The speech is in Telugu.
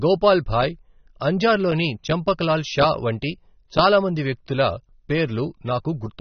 గోపాల్ భాయ్, అంజార్లోని చంపక్ లాల్ షా వంటి చాలా మంది వ్యక్తుల పేర్లు నాకు